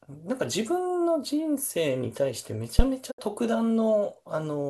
なんか自分の人生に対してめちゃめち特段の、あ